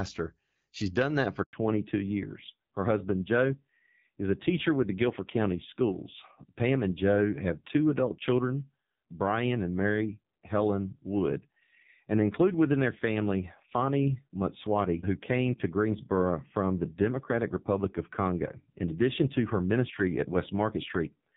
pastor. She's done that for 22 years. Her husband Joe is a teacher with the Guilford County Schools. Pam and Joe have two adult children, Brian and Mary Helen Wood and include within their family Fani Mutswati, who came to Greensboro from the Democratic Republic of Congo. In addition to her ministry at West Market Street,